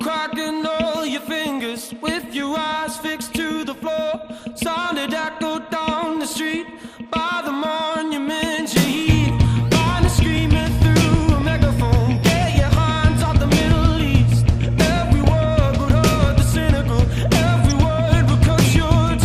cracking all your fingers